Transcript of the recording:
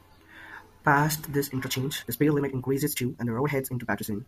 Past this interchange, the speed limit increases to and the road heads into Paterson.